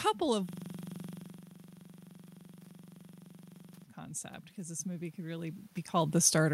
couple of concept, because this movie could really be called the Starter